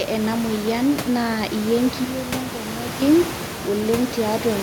ena mweyian naa iekiyio lenkong'u ejing oleng tiatua